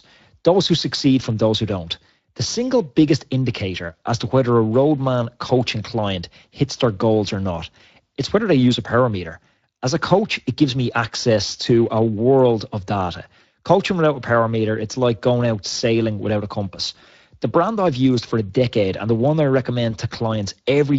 those who succeed from those who don't. The single biggest indicator as to whether a roadman coaching client hits their goals or not, it's whether they use a power meter. As a coach, it gives me access to a world of data. Coaching without a power meter, it's like going out sailing without a compass. The brand I've used for a decade and the one I recommend to clients every